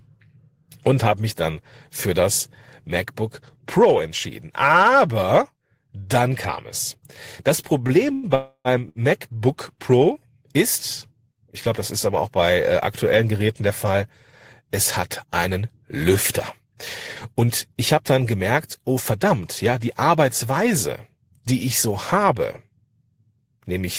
und habe mich dann für das MacBook Pro entschieden. Aber dann kam es. Das Problem beim MacBook Pro ist, ich glaube, das ist aber auch bei äh, aktuellen Geräten der Fall, es hat einen Lüfter. Und ich habe dann gemerkt, oh verdammt, ja, die Arbeitsweise, die ich so habe, nämlich